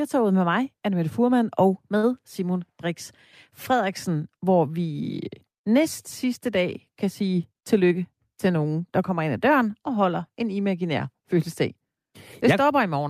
Firtoget med mig, Annemette Furman, og med Simon Brix Frederiksen, hvor vi næst sidste dag kan sige tillykke til nogen, der kommer ind ad døren og holder en imaginær fødselsdag. Det jeg... stopper i morgen.